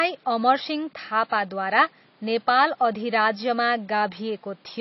अमरसिंह थापाद्वारा नेपाल अधिराज्यमा गाभिएको